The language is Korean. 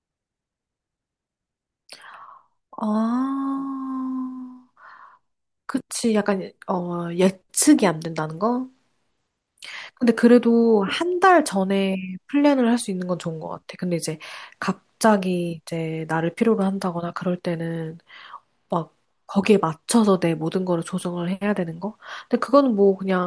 아, 그치. 약간, 어, 예측이 안 된다는 거? 근데 그래도 한 달 전에 플랜을 할 수 있는 건 좋은 것 같아. 근데 이제 갑자기 이제 나를 필요로 한다거나 그럴 때는 막 거기에 맞춰서 내 모든 거를 조정을 해야 되는 거? 근데 그거는 뭐 그냥